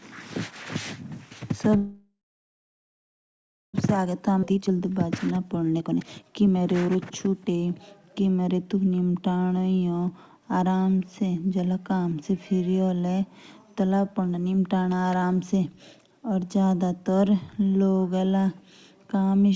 हमुक प्रति जल्दीबाजी न क्रने पडी। जो कुछ छूटे जानो टी टेटुके हमुक क्रना पडा। जब काम से फ्री होला टीबी टेटुक पीडी क्रना। एला केएसएम